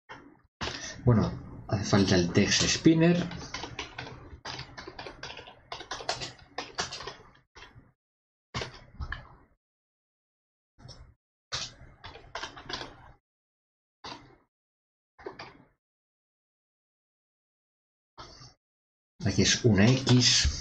bueno hace falta el text spinner aquí es una X